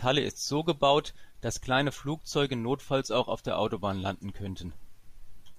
ist so gebaut, dass kleine Flugzeuge notfalls auch auf der Autobahn landen könnten.